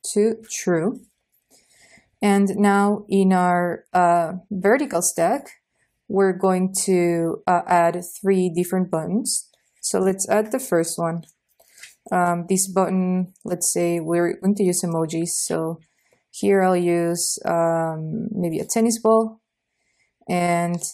to true. And now in our uh, vertical stack, we're going to uh, add three different buttons. So let's add the first one. Um, this button, let's say we're going to use emojis. So here I'll use um, maybe a tennis ball. And